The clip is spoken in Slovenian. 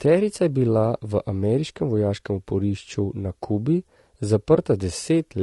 Peterica je bila v ameriškem vojaškem oporišču na Kubi zaprta deset